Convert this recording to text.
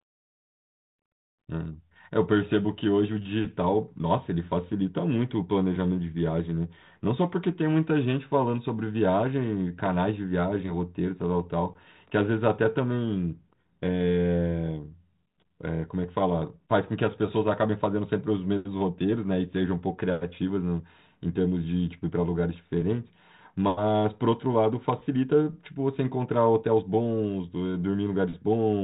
É. Eu percebo que hoje o digital, nossa, ele facilita muito o planejamento de viagem, né? Não só porque tem muita gente falando sobre viagem, canais de viagem, roteiros, tal, tal, tal, que às vezes até também eh, é, como é que fala? Faz com que as pessoas acabem fazendo sempre os mesmos roteiros, né? E sejam um pouco criativas no- em termos de, tipo, ir para lugares diferentes. Mas, por outro lado, facilita, tipo, você encontrar hotéis bons, do- dormir em lugares bons,